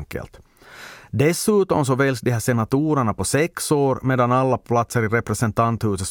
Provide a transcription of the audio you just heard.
enkelt. Dessutom så väljs de här senatorerna på sex år medan alla platser i representanthuset